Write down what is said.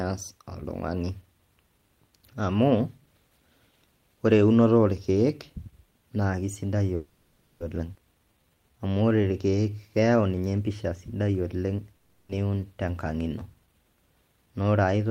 oltungani amuu ore eunoto orkeek naa esidai oleng amu ore orkeek keyau ninye empisha sidai oleng teniun te nkang ino, naa ore